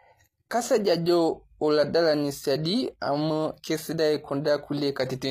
Kasej ajo oladalani siadi amu kesidai kunda kulie katitin